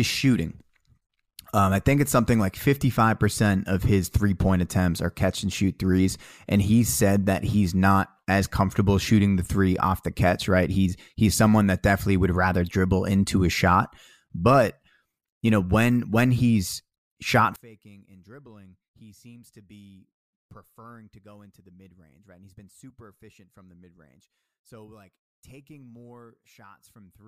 shooting. Um, I think it's something like 55% of his three point attempts are catch and shoot threes. And he said that he's not as comfortable shooting the three off the catch, right? He's he's someone that definitely would rather dribble into a shot. But, you know, when when he's shot faking and dribbling, he seems to be preferring to go into the mid range, right? And he's been super efficient from the mid range. So like taking more shots from